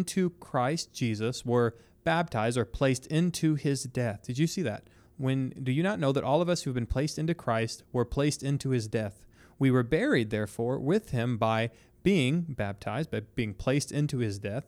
into Christ Jesus were baptized or placed into his death? Did you see that? When do you not know that all of us who have been placed into Christ were placed into his death? We were buried, therefore, with him by being baptized, by being placed into his death,